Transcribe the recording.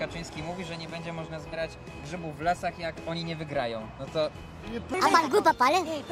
Kaczyński mówi, że nie będzie można zbierać grzybów w lasach, jak oni nie wygrają. No to... A pan tak głupa pale?